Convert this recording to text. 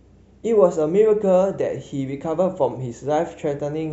it was a miracle that he recovered from his life threatening